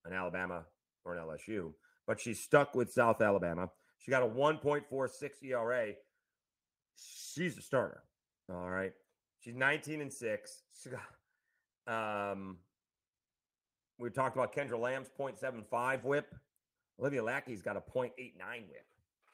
an Alabama or an LSU. But she's stuck with South Alabama. She got a 1.46 ERA. She's a starter. All right. She's 19 and six. She got, um, we talked about Kendra Lamb's 0.75 whip. Olivia Lackie's got a 0.89 whip.